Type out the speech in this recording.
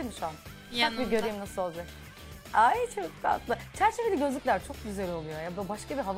mi şu an? Yanımda. bir göreyim nasıl olacak. Ay çok tatlı. Çerçeveli gözlükler çok güzel oluyor ya. Böyle başka bir hava